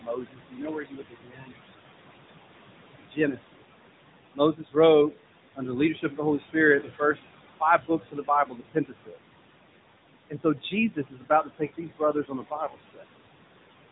Moses, do you know where you would begin? Genesis. Moses wrote, under the leadership of the Holy Spirit, the first five books of the Bible, the Pentateuch. And so Jesus is about to take these brothers on a Bible study.